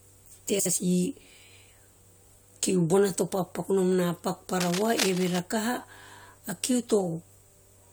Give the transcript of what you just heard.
Tea si kiu bona to pakupaku nom na paku parawa eve rakaha a kiu